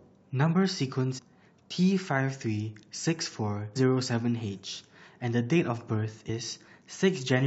number sequence T five three six four zero seven H and date of birth is six